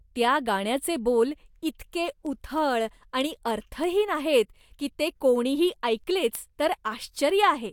त्या गाण्याचे बोल इतके उथळ आणि अर्थहीन आहेत की ते कोणीही ऐकलेच तर आश्चर्य आहे.